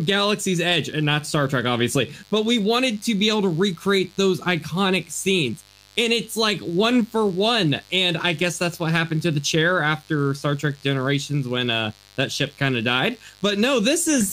Galaxy's Edge and not Star Trek, obviously, but we wanted to be able to recreate those iconic scenes and it's like one for one and i guess that's what happened to the chair after star trek generations when uh that ship kind of died but no this is